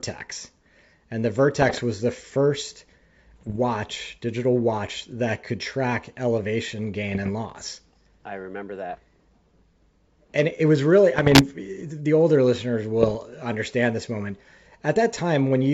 Vertex. And the Vertex was the first watch, digital watch, that could track elevation gain and loss. I remember that. And it was really, I mean, the older listeners will understand this moment. At that time, when you